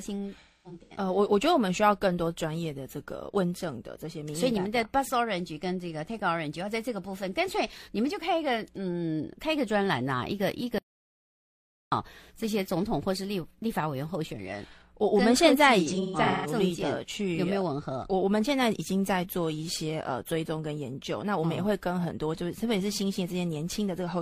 心的重点。呃，我我觉得我们需要更多专业的这个问政的这些名。感。所以你们的 Bus Orange 跟这个 Take Orange 要在这个部分，干脆你们就开一个嗯，开一个专栏呐，一个一个讨这些总统或是立立法委员候选人。我我们现在已经在努力的去有没有吻合？我我们现在已经在做一些呃追踪跟研究，那我们也会跟很多就是特别是新兴的这些年轻的这个候